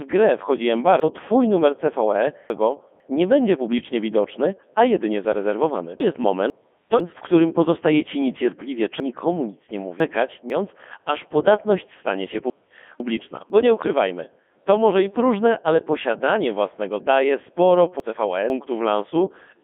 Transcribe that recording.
w grę wchodzi embargo, to Twój numer CVE nie będzie publicznie widoczny, a jedynie zarezerwowany. To jest moment, w którym pozostaje Ci niecierpliwie czekać, nikomu nic nie mówiąc, aż podatność stanie się publiczna. Bo nie ukrywajmy, to może i próżne, ale posiadanie własnego CVE daje sporo punktów lansu